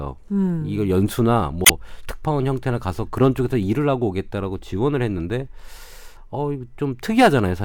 음. 이걸 연수나 뭐 특파원 형태나 가서 그런 쪽에서 일을 하고 오겠다라고 지원을 했는데 어좀 특이하잖아요,